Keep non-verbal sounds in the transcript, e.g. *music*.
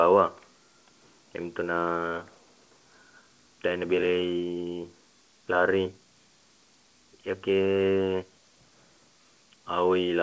bawa yamito na *hesitation* tae na belai *hesitation* lari yake *hesitation* *noise* awelangi